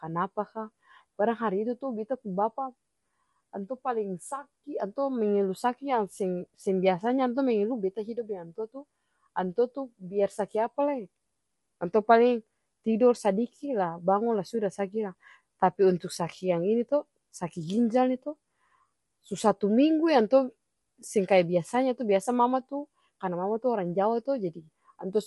kanapa-kanapa ka, barang hari itu to beta pung bapa antua paleng saki, antua mengelu saki yang seng seng biasanya antua mengelu, beta hidup deng antua tuh, antua tuh biar saki apalai antua paling tidor sadiki lah bangun lah suda saki ilang, tapi untuk saki yang ini to, saki ginjal nih to su satu minggue antua seng kaya biasanya tuh biasa mama to karna mama orang jawa to jadi antua